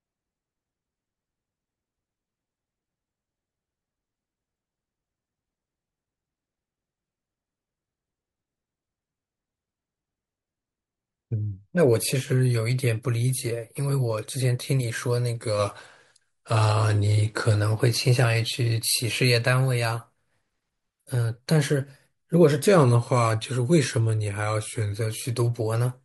嗯，那我其实有一点不理解，因为我之前听你说那个，啊、你可能会倾向于去企事业单位呀。嗯，但是如果是这样的话，就是为什么你还要选择去读博呢？